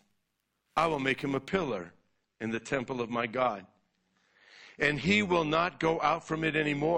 I will make him a pillar in the temple of my God. And he will not go out from it anymore,